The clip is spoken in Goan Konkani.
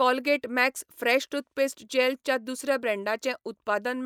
Colgate Max fresh toothpaste gel च्या दुसऱ्या ब्रँडाचें उत्पाद मेळ्ळें.